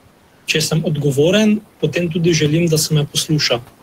Če sem odgovoren, potem tudi želim, da se me posluša.